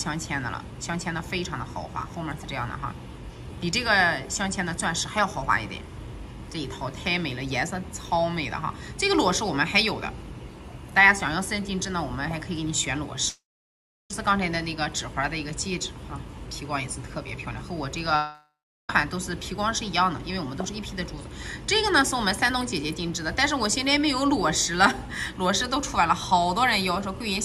镶嵌的了，镶嵌的非常的豪华，后面是这样的哈，比这个镶嵌的钻石还要豪华一点。这一套太美了，颜色超美的哈。这个裸石我们还有的，大家想要私人定制呢，我们还可以给你选裸石。是刚才的那个指环的一个戒指哈。皮光也是特别漂亮，和我这个款都是皮光是一样的，因为我们都是一批的珠子。这个呢是我们山东姐姐定制的，但是我现在没有裸石了，裸石都出完了，好多人要，说桂圆，